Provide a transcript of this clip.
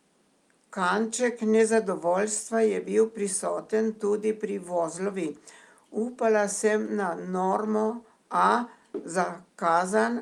Kanček nezadovoljstva je bil prisoten tudi pri Vozlovi: "Upala sem na normo A za Kazan,